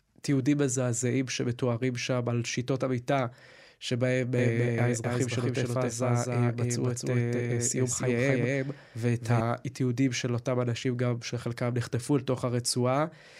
תיעודים מזעזעים שמתוארים שם על שיטות המיטה. שבהם uh, האזרחים של עוטף עזה uh, מצאו את uh, uh, סיום חייהם. ואת התיעודים של אותם אנשים גם שחלקם נחטפו לתוך הרצועה,